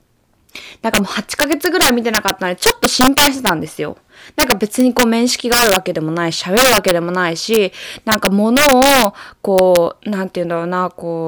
なんかもう8ヶ月ぐらい見てなかったので、ちょっと心配してたんですよ。なんか別にこう面識があるわけでもないし、喋るわけでもないし、なんか物を、こう、なんて言うんだろうな、こ